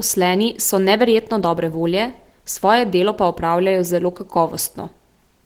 zaposleni so neverjetno dobre volje, svoje delo pa opravljajo zelo kakovostno.